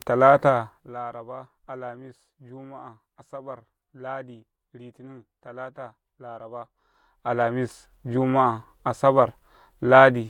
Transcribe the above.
talata labara' alamis' juma'a asabar' la ɗ i' litinin' talata' laraba ' alamis' juma'a asabar'